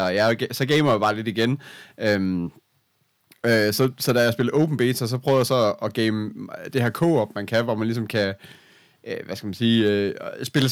og jeg, så gamer jeg bare lidt igen. Øhm, øh, så, så da jeg spillede open beta, så prøvede jeg så at game det her co-op, man kan, hvor man ligesom kan øh, hvad skal man sige, øh, spille